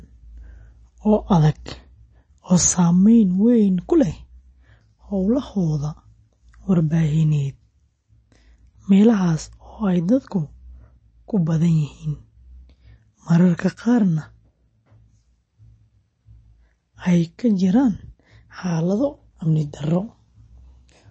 oo adag oo saameyn weyn ku leh howlahooda warbaahineed. Meelahaas oo ay dadku ku badan yihiin, mararka qaarna ay ka jiraan xaalado amni darro,